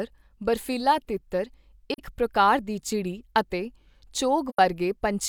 ਬਰਫ਼ੀਲਾ ਤਿੱਤਰ, ਇਕ ਪ੍ਰਕਾਰ ਦੀ ਚਿੜੀ ਅਤੇ ਚੌਗ ਵਰਗੇ ਪੰਛੀ